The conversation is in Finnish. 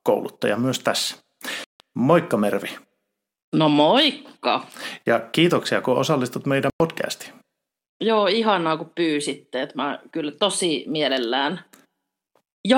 kouluttaja myös tässä. Moikka Mervi. No moikka. Ja kiitoksia, kun osallistut meidän podcastiin. Joo, ihanaa kun pyysitte. Että mä kyllä tosi mielellään